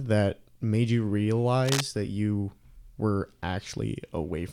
that made you realize that you were actually away